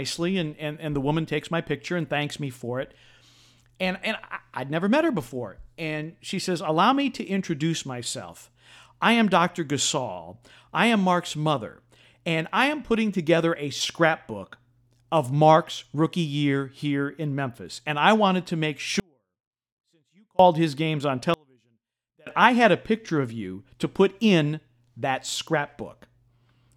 nicely, and, and, and the woman takes my picture and thanks me for it and and I'd never met her before. And she says, "Allow me to introduce myself. I am Dr. Gasol. I am Marc's mother, and I am putting together a scrapbook of Marc's rookie year here in Memphis. And I wanted to make sure, called his games on television, that I had a picture of you to put in that scrapbook."